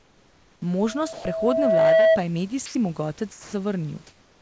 Možnost prehodne vlade pa je medijski mogotec zavrnil.